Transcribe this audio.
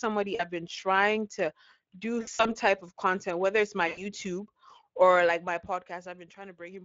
somebody been trying to do some type of content, whether it's my YouTube or like my podcast. I've been trying to bring him